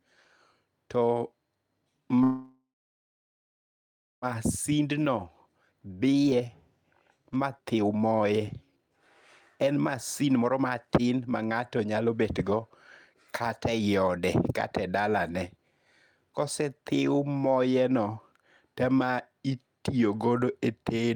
to masindno biye ma thiw moe en masin moro matin ma nga'to nyalo bedgo kata e yi ode kata e dalane kosethiw moeno to ma itiyogodo e tedo